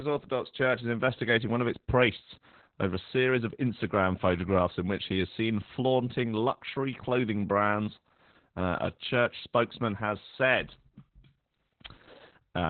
Orthodox Church is investigating one of its priests over a series of Instagram photographs in which he is seen flaunting luxury clothing brands. Uh, a church spokesman has said